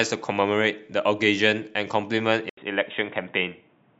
to commemorate the occasion and complement its election campaign